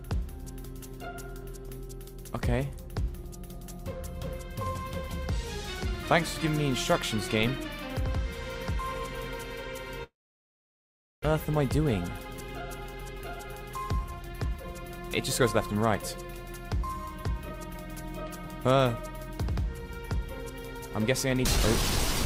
Okay. Thanks for giving me instructions, game. earth am I doing? It just goes left and right. Uh, I'm guessing I need to... Oh.